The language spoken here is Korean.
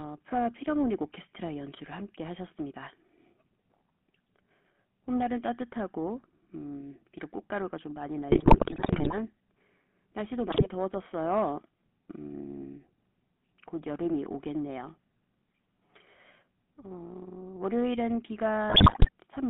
어, 프라하 피라모닉 오케스트라 연주를 함께 하셨습니다. 봄날은 따뜻하고 음, 비록 꽃가루가 좀 많이 날리고 있긴 하지만 날씨도 많이 더워졌어요. 음, 곧 여름이 오겠네요. 어, 월요일엔 비가 참